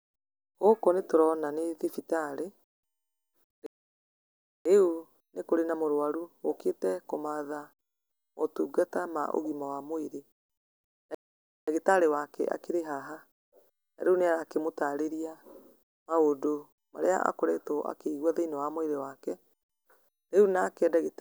Gũkũ nĩtũrona nĩ thibitarĩ, rĩu nĩkũrĩ na mũrwaru ũũkĩte kũmatha mũtungata ma ũgima wa mwĩrĩ, ndagĩtarĩ wake akĩrĩ haha na rĩu nĩarakĩmũtarĩria maũndũ marĩa akoretwo akĩigua thĩiniĩ wa mwĩrĩ wake, rĩu nake ndagĩtarĩ